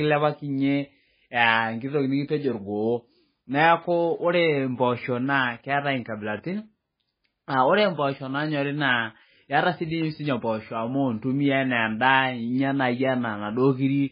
nikilepalinye enkitoki mikipej orgoo neaku ore mpoosho kewta nkabilaitin ore mpoosho na nyori na intumia anaa endaa